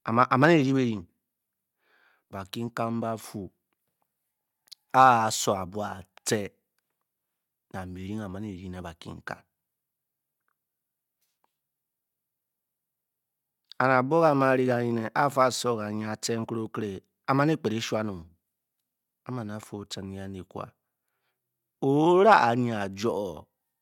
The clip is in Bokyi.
Amani de ba ding baking kan ba fu a sour abiol atah na be deng omani de a batungan na abio nye ba le han ye me apa song kan ye atah nkte okele aman orah mya jor